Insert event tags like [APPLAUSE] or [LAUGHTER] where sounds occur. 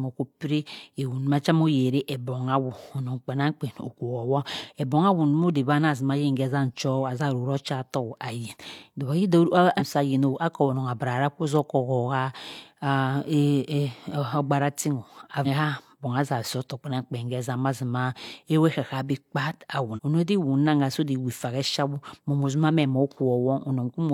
okho piri ewhoma amoh yeri egbongha whu onong kpenamkpen oklu owung egbongha moh dey zina yin khezam soh aza roro chattohk oh ayin doh inah onong abra rah ohsoh klaho [HESITATION] auah zohehan bong zaa soh ottok kpenamkpen khezam mazi maa eweh ekla kha bi kpa awuna onoh dhe owho nangha soh dhe ewhu faa khe shawhu mo kwo wong bho onong ku mo